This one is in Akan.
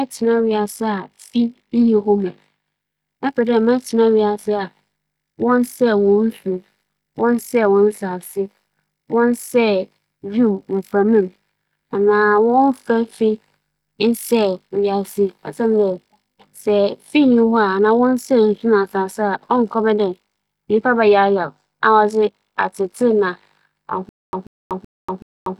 mebɛtsena wiadze a ohia biara nnyim kyɛn dɛ mebɛtsena wiadze a atsenae ne nsɛe biara nnkͻ do. Siantsir nye dɛ, ohia yɛ yaw na sɛ mowͻ sika a, ͻbɛma m'abrabͻ akͻ yie mbom wiadze ͻno sɛ atsenae no mu nsɛe biara kͻ do wͻ mu no, sɛ mowͻ sika a mobotum dze esiesie mu ma ayɛ kama